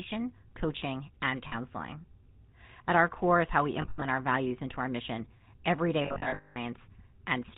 coaching, and counseling. At our core is how we implement our values into our mission every day with our clients and